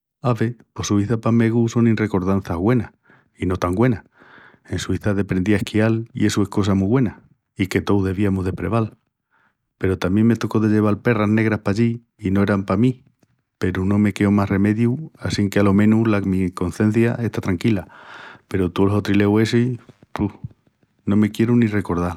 Ave, pos Suíça pa megu sonin recordanças güenas i no tan güenas. En Suíça deprendí a esquial i essu es cosa mu güena i que tóus deviamus de preval. Peru tamién me tocó de lleval perras negras pallí i no eran pa mí peru no me queó más remediu assinque alo menus la mi concencia está tranquila peru tol hotrileu essi, bu, no me quieru ni recordal